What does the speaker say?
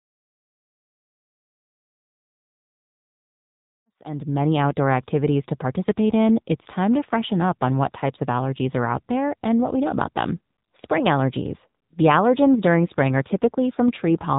allergies can be a hassle to tackle. With spring upon us and many outdoor activities to participate in, it's time to freshen up on what types of allergies are out there and what we know about them. Spring allergies the allergens during spring are typically from tree pollen